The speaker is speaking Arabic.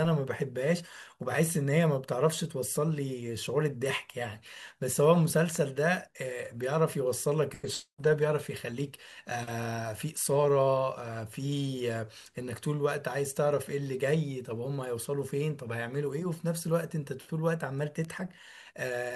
انا ما بحبهاش وبحس ان هي ما بتعرفش توصل لي شعور الضحك يعني بس هو المسلسل ده آه بيعرف يوصل لك الش- ده بيعرف يخليك آه في اثاره آه في آه انك طول الوقت عايز تعرف ايه اللي جاي طب هم هيوصلوا فين طب هيعملوا ايه وفي نفس الوقت انت طول الوقت عمال تضحك آه،